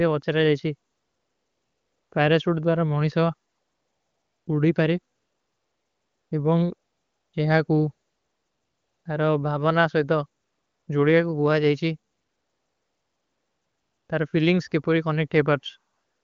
ଅଚଲା ଜାଏଚୀ। ପୈରେଶୂଟ ଭୀ ସରେ ମୋନୀ ସଵା ଉଡୀ ପାରେଖ। ଇପଂଗ ଜିହାଁ କୁ ତାରା ଭାବନା ସୋଧେ ତୋ ଜୋଡୀ ଜାଏଚୀ। ତାରା ଫିଲିଂଗ କେ ପୂରୀ କୌନେ ଠେପର